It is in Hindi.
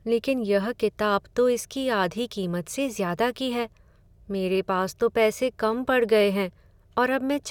लेकिन यह किताब तो इसकी आधी कीमत से ज़्यादा की है। मेरे पास तो पैसे कम पड़ गए हैं और अब मैं